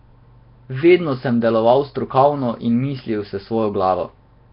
Vedno sem deloval strokovno in mislil s svojo glavo.